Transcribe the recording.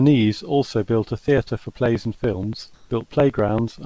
Internees also built a theater for plays and films, built playgrounds, and